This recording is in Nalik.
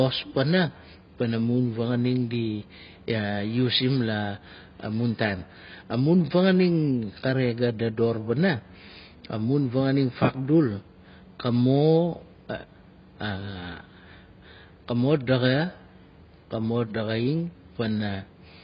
los pana mun fanganing di usim la mun taan. Amun fanganing kare ga dodor wana, amun fanganing fakdul ka ma daxaing.